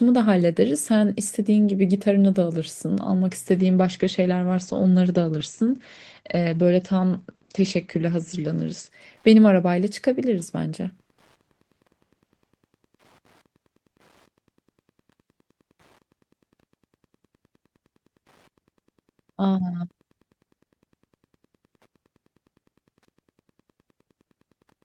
da hallederiz. Sen istediğin gibi gitarını da alırsın. Almak istediğin başka şeyler varsa onları da alırsın. Ee, böyle tam teşekküllü hazırlanırız. Benim arabayla çıkabiliriz bence. Aa.